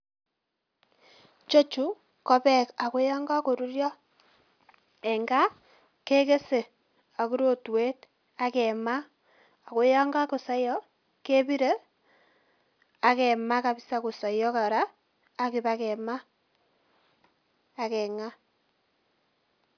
Ichechu ko beek ako yon kakorurio en gaa kekese ak rotwet ak kemaa ako yon kokosoiyo kebire ak kemaa kabsa kosoiyo kora, ak ibaakemaa ak keng'aa.